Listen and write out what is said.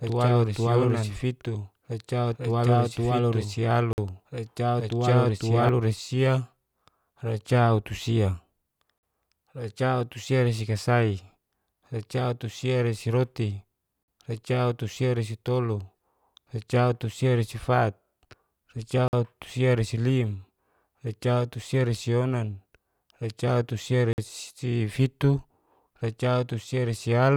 racautualuresionan, racautualuresifitu, racautualuresialu, racautualuresisia. racautusia, racautusiaresikasai, rarautusiaresiroti, racautusiaresitolu. racautusiaresifat. racautusiaresilim. racautusiaresionan. racautusiaresi fitu. racautusiaresialu